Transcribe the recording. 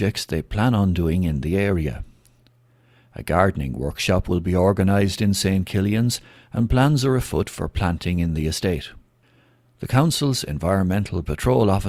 they plan on doing in the area. A gardening workshop will be organised in St Killian's and plans are afoot for planting in the estate. The Council's Environmental Patrol